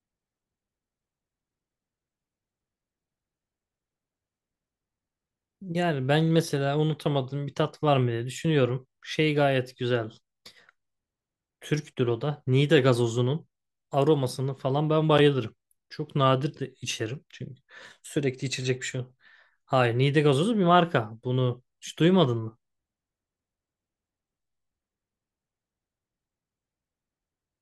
Yani ben mesela unutamadığım bir tat var mı diye düşünüyorum. Şey gayet güzel. Türktür o da. Niğde gazozunun aromasını falan ben bayılırım. Çok nadir de içerim. Çünkü sürekli içecek bir şey yok. Hayır, Niğde gazozu bir marka. Bunu hiç duymadın mı?